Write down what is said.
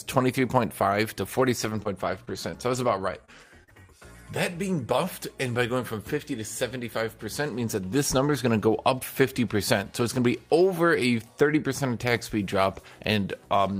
23.5 to 47.5%. So I was about right. That being buffed and by going from 50 to 75% means that this number is gonna go up 50%. So it's gonna be over a 30% attack speed drop and um,